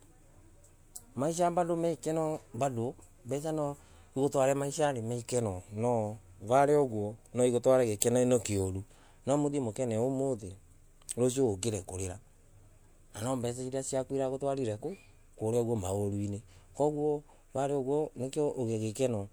nwaikuve gikeno varia uguo nwa igutware gikeno kiuru varia nwa uthie gikeno na ruciu ukorwe kwa urarira tondu mbesa iria ciaku irakutwarire kuria kurai na mauru kuguo nigetha ugie gikeno